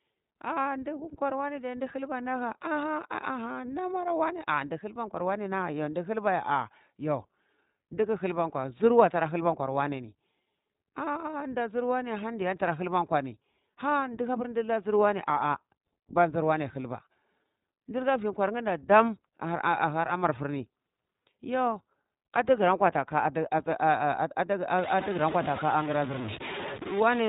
A du kwar wani de, du khiba naha aha! Aha! Namar wane a du khiba kwar wane yo du khilba ya, ah yoh dihi khilba kwa, zir wa hra khilba kwar wane ni? Aha nda zir wane handiya tara khilba kwani, ha dihapur dilazir wani a a ba zir wane khilba dirka vi kwarn da dam ahar amar fur ni, yoh atigra kwa ta ka angira zirni wani